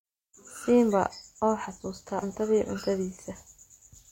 Simba oo xusuusta cuntadii cuntadiisa.